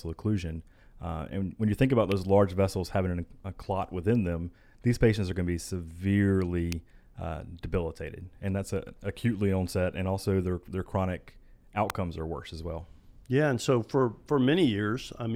occlusion. Uh, and when you think about those large vessels having an, a clot within them, these patients are going to be severely uh, debilitated. And that's a, acutely onset, and also their, their chronic outcomes are worse as well. Yeah, and so for, for many years, I